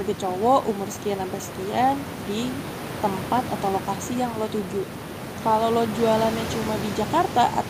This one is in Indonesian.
narget cowok umur sekian sampai sekian di tempat atau lokasi yang lo tuju. Kalau lo jualannya cuma di Jakarta atau